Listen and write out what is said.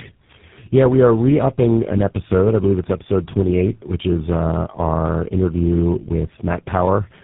Yeah, we are re upping an episode. I believe it's episode 28, which is uh, our interview with Matt Power,